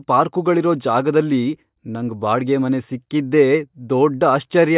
ಪಾರ್ಕುಗಳಿರೋ ಜಾಗದಲ್ಲಿ ನಂಗ್ ಬಾಡ್ಗೆ ಮನೆ ಸಿಕ್ಕಿದ್ದೇ ದೊಡ್ಡ್ ಆಶ್ಚರ್ಯ.